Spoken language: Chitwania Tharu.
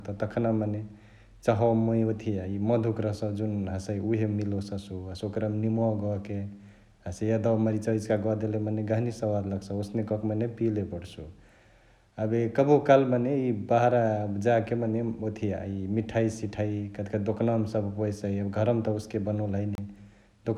हतउ तखना मने चहवा मुइ ओथिया इ मधुक रसवा जुन हसई उहे मिलोससु हसे ओकरमा निमुवावा गहके हसे यादवा, मरिचवा इचिका गहदेले मने गहनी सवाद लगसउ ओसने कहके मने पियले बडसु । एबे कबहु काली मने इअ बहरा जाके मने ओथिया इअ मिठईसिठाइ कथकथी दोकनावामा सभ पवेसई एबे घरवा त ओस्के बनोले हैने ।